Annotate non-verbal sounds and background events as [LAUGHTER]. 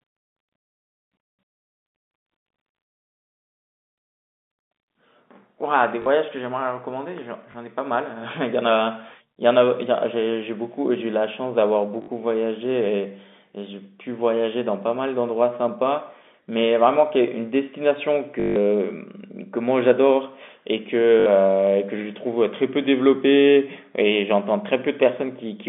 Ouah, des voyages que j'aimerais recommander, j'en j'en ai pas mal. [LAUGHS] Il y en a, il y en a, il y a- j'ai j'ai beaucoup, j'ai eu la chance d'avoir beaucoup voyagé et, et j'ai pu voyager dans pas mal d'endroits sympas. Mais vraiment, qui est une destination que, que moi j'adore et que, euh, et que je trouve très peu développée et j'entends très peu de personnes qui, qui